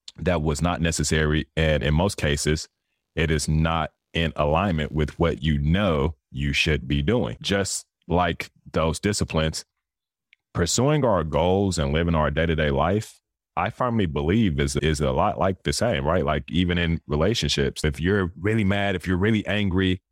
that was not necessary. And in most cases, it is not in alignment with what you know you should be doing. Just like those disciplines, pursuing our goals and living our day to day life I firmly believe is is a lot like the same, right? Like even in relationships, if you're really mad, if you're really angry,